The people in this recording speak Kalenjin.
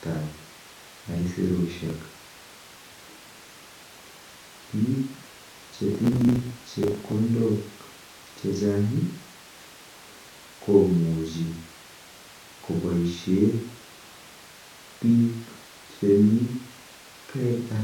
aisurushek. Biik chetinye chepkondok chechang komuchi koboishe biik chemi Kenya